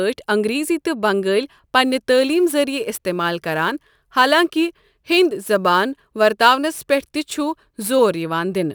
پٲٹھۍ انگریزی تہٕ بنٛگٲلۍ پننہِ تعلیم ذریعہ استعمال کران، حالانٛکہِ ہنٛدی زبان ورتاونس پیٛٹھ تہِ چھُ زور یِوان دِنہٕ۔